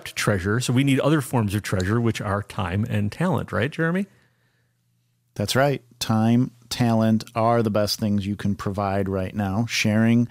treasure, so we need other forms of treasure, which are time and talent, right, Jeremy? That's right. Time, talent are the best things you can provide right now. Sharing